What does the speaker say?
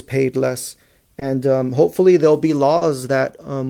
paid less. And um, hopefully, there'll be laws that um,